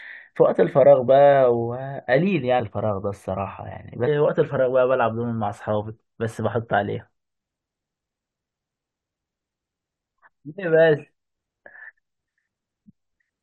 وقت الفراغ بقى وقليل يعني الفراغ ده الصراحه يعني بس وقت الفراغ بقى بلعب دومين مع اصحابي بس بحط عليها ليه بس